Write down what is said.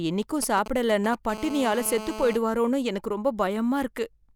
இன்னிக்கும் சாப்பிடலைன்னா பட்டினியால செத்து போய்டுவாரோன்னு எனக்கு ரொம்ப பயமா இருக்கு.